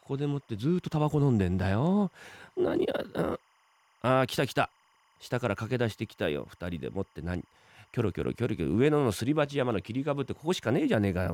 こでもってずっとタバコ飲んでんだよ何やああ来た来た下から駆け出してきたよ二人でもって何キョロキョロキョロキョロ上野のすり鉢山の切り株ってここしかねえじゃねえか